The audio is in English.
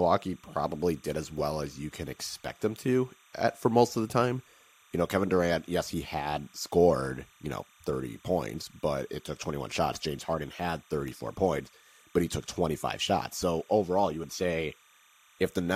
Milwaukee probably did as well as you can expect them to at for most of the time. You know, Kevin Durant, yes, he had scored, you know, 30 points, but it took 21 shots. James Harden had 34 points, but he took 25 shots. So overall, you would say if the Nets